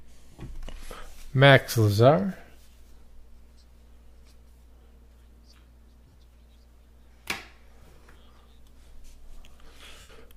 Max Lazar.